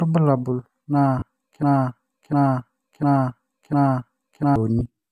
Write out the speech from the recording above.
irbulabul naa peeyiolouni